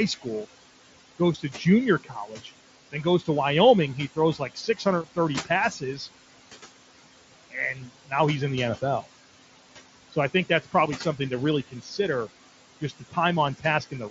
school, goes to junior college, then goes to Wyoming. He throws like 630 passes, and now he's in the NFL. So I think that's probably something to really consider just the time on task and the